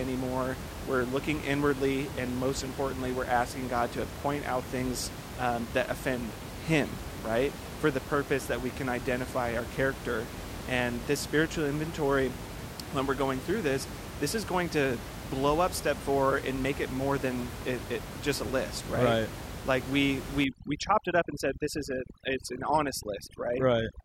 anymore. We're looking inwardly, and most importantly, we're asking God to point out things um, that offend Him, right? For the purpose that we can identify our character. And this spiritual inventory when we're going through this, this is going to blow up step four and make it more than it, it, just a list, right? Right. Like we we we chopped it up and said this is an it's an honest list, right? Right.